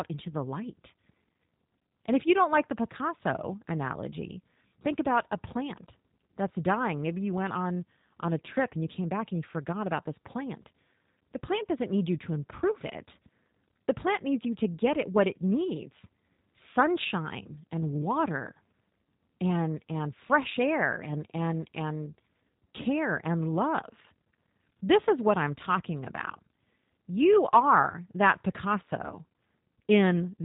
into the light. And if you don't like the Picasso analogy, think about a plant that's dying. Maybe you went on on a trip and you came back and you forgot about this plant. The plant doesn't need you to improve it. The plant needs you to get it what it needs sunshine and water and and fresh air and and and care and love. This is what I'm talking about. You are that Picasso in